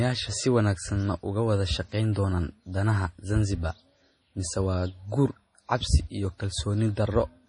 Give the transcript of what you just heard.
si wanaagsan ma uga wada shaqayn doonaan danaha Zanzibar, mise waa guur cabsi iyo kalsooni darro?